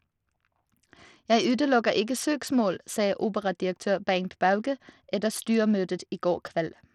Jeg utelukker ikke søksmål, sa operadirektør Bernt Bauge etter styremøtet i går kveld.